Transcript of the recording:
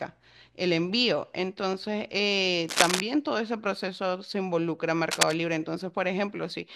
el envío, entonces eh, también todo ese proceso se involucra en Mercado Libre, entonces por ejemplo, si